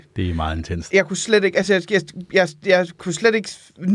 Det er meget intenst. Jeg kunne slet ikke, altså, jeg, jeg, jeg, jeg kunne slet ikke